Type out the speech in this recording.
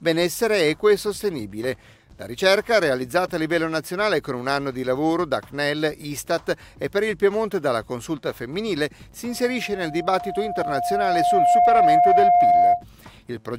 Benessere Equo e Sostenibile, la ricerca, realizzata a livello nazionale con un anno di lavoro da CNEL, Istat e per il Piemonte dalla consulta femminile, si inserisce nel dibattito internazionale sul superamento del PIL. Il